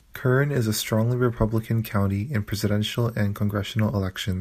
Kern is a strongly Republican county in Presidential and congressional elections.